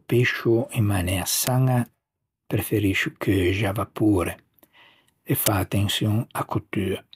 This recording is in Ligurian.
pescio in mainea saña, preferiscio cheuxe à vapore e fâ attençion a-a cottua.